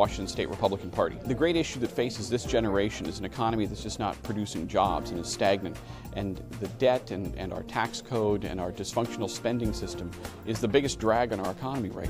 Washington State Republican Party. The great issue that faces this generation is an economy that's just not producing jobs and is stagnant. And the debt and, and our tax code and our dysfunctional spending system is the biggest drag on our economy right